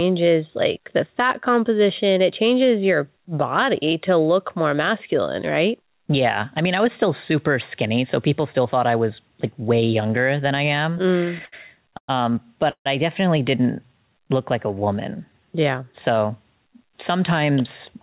changes like the fat composition it changes your body to look more masculine right yeah i mean i was still super skinny so people still thought i was like way younger than i am mm. um, but i definitely didn't look like a woman yeah. So sometimes